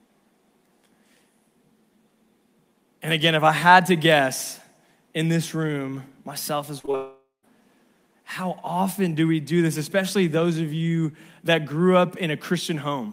And again, if I had to guess in this room, myself as well, how often do we do this, especially those of you that grew up in a Christian home?